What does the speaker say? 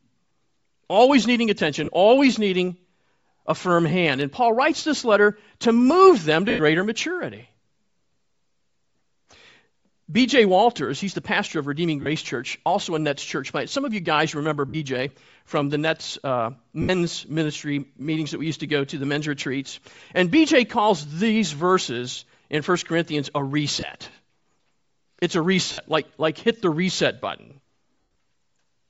always needing attention, always needing a firm hand. And Paul writes this letter to move them to greater maturity. BJ Walters, he's the pastor of Redeeming Grace Church, also a Nets church plant. Some of you guys remember BJ from the Nets uh, men's ministry meetings that we used to go to, the men's retreats. And BJ calls these verses in 1 Corinthians a reset. It's a reset, like, like hit the reset button.